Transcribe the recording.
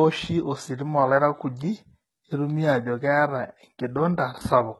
neoshi ositima olairakuji netumi ajo keeta enkidonda sapuk